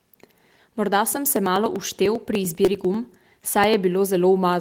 Morda sem se malo uštel pri izbiri gum, saj je bilo zelo